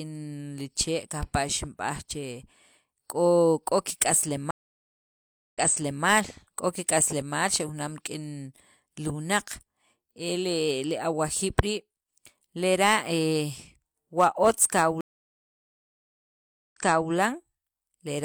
li chee' kajpa' xinb'ak k'o kik'aslemaal xa' junaam kik'in li wunaq, el awajiib' rii' wa lera' he wa otz kawilan, lera'